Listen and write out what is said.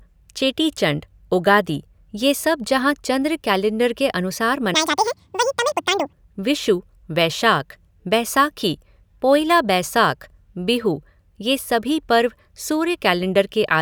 चेटीचंड, उगादि ये सब जहाँ चन्द्र कैलेंडर के अनुसार मनाये जाते हैं, वहीं तमिल पुतांडु, विषु, वैशाख, बैसाखी, पोइला बैसाख, बिहु ये सभी पर्व सूर्य कैलेंडर के